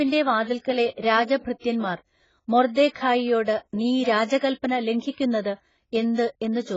വാതിൽക്കലെ രാജഭൃത്യന്മാർ മൊർദ്ദെഖായിയോടു നീ രാജകല്പന ലംഘിക്കുന്നതു എന്തു എന്നു